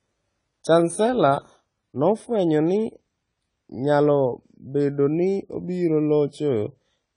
Chansela nofwenyo ni nyalo bedo ni obiro locho